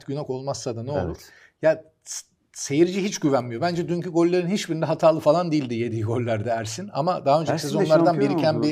Günok olmazsa da ne evet. olur? Ya seyirci hiç güvenmiyor. Bence dünkü gollerin hiçbirinde hatalı falan değildi yediği gollerde Ersin. Ama daha önceki Ersin sezonlardan biriken oldu.